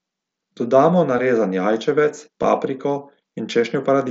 Dodamo narezan jajčevec, papriko in češnjev